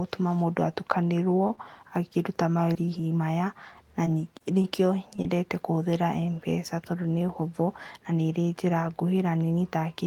wagũtũma mũndũ atukanĩrwo akĩruta marĩhi maya na nĩkĩo nyendete kũhũthĩra Mpesa tondũ nĩ hũthũ na nĩ ĩrĩ njĩra nguhĩ na nĩũnyitaga